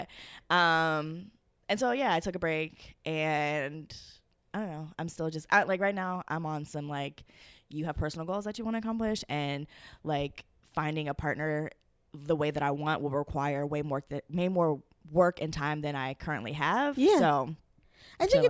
yeah. Um, and so yeah, I took a break and I don't know. I'm still just I, like right now. I'm on some like you have personal goals that you want to accomplish, and like finding a partner the way that I want will require way more th- way more work and time than I currently have. Yeah. So I think